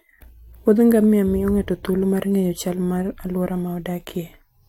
Wuoth ngamia miyo ng'ato thuolo mar ng'eyo chal mar alwora ma odakie.